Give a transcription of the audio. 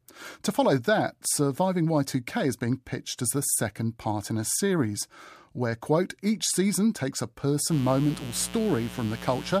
To follow that, Surviving Y2K is being pitched as the second part in a series, where, quote, each season takes a person, moment, or story from the culture